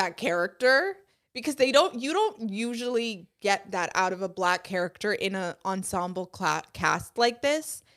that character because they don't you don't usually get that out of a black character in an ensemble cla- cast like this